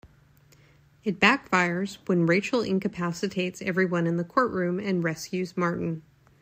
It backfires when Rachel incapacitates everyone in the courtroom and rescues Martin.